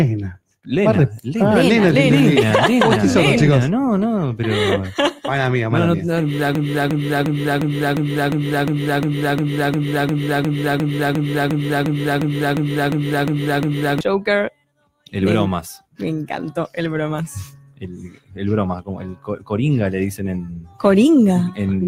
Lena. Ah, Lena, Lena, Lena, Lena, Lena, chicos? No, no, pero. Mala mía, mala La, Joker. El Bromas. Me encantó el Bromas. El, el Bromas, como el Coringa le dicen en. Coringa. En